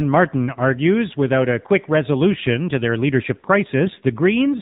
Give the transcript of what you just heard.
Martin argues without a quick resolution to their leadership crisis, the Greens